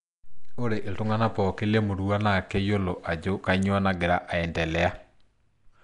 Ore iltung'ana pooki lemurua naakeyiolo ajo kanyioo nagira aendelea.